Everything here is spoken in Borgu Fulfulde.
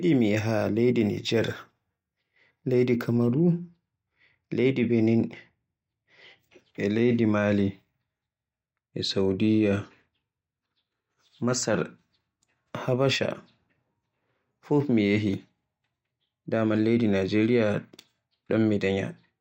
yaha leydi Nijar, leydi kamaru, leydi benin, e Mali e Saudiyya, Masar e Habasha fuf mi yeehi, daman leydi Najeriya ɗon mi dayna.